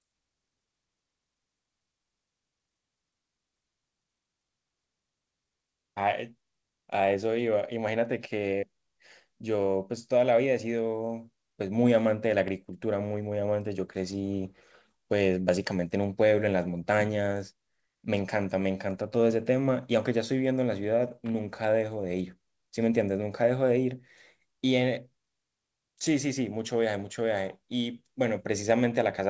a, a eso iba. Imagínate que Yo pues toda la vida he sido pues muy amante de la agricultura, muy muy amante. Yo crecí pues básicamente en un pueblo, en las montañas. Me encanta, me encanta todo ese tema y aunque ya estoy viviendo en la ciudad, nunca dejo de ir. ¿Sí me entiendes? Nunca dejo de ir. Y en- sí, sí, sí, mucho viaje, mucho viaje. Y bueno, precisamente a la casa